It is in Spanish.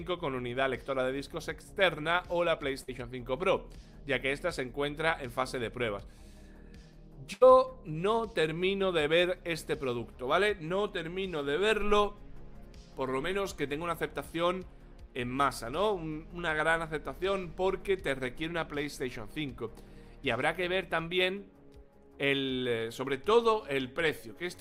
5 con unidad lectora de discos externa o la PlayStation 5 Pro, ya que esta se encuentra en fase de pruebas. Yo no termino de ver este producto, ¿vale? No termino de verlo, por lo menos que tenga una aceptación en masa, ¿no? una gran aceptación porque te requiere una PlayStation 5. Y habrá que ver también el, eh, sobre todo el precio, que este